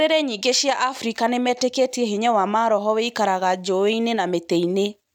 nyingĩ cia Afrika nĩ metĩkĩtie hinya wa maroho wĩikaraga njũĩ-inĩ na mĩtĩ-inĩ.